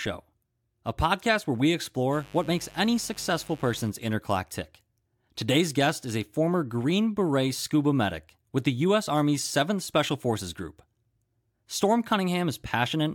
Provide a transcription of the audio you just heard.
Show, a podcast where we explore what makes any successful person's inner clock tick. Today's guest is a former Green Beret scuba medic with the U.S. Army's 7th Special Forces Group. Storm Cunningham is passionate